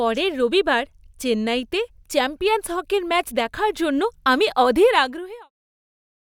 পরের রবিবার চেন্নাইতে চ্যাম্পিয়ন্স হকির ম্যাচ দেখার জন্য আমি অধীর আগ্রহে অপেক্ষা করছি।